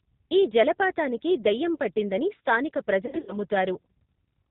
ఈ జలపాతానికి దెయ్యం పట్టిందని స్థానిక ప్రజలు నమ్ముతారు.